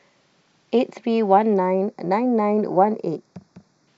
eight three one nine nine nine one eight